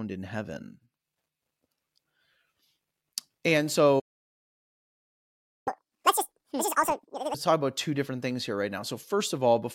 in heaven and so let's just hmm. let's just also let's talk about two different things here right now. So first of all, before